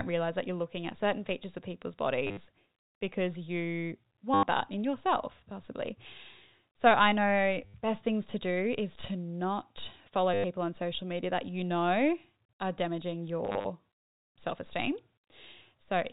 realize that you're looking at certain features of people's bodies because you want that in yourself, possibly. So I know best things to do is to not follow people on social media that you know are damaging your self esteem. So